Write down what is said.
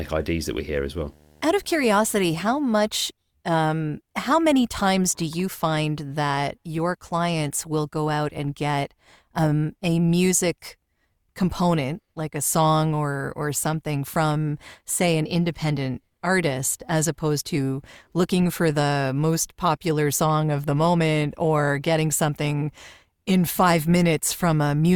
IDs that we hear as well. Out of curiosity, how much, um, how many times do you find that your clients will go out and get um, a music component, like a song or or something from, say, an independent artist as opposed to looking for the most popular song of the moment or getting something in five minutes from a music